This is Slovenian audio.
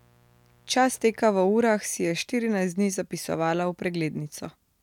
Čas teka v urah si je štirinajst dni zapisovala v preglednico.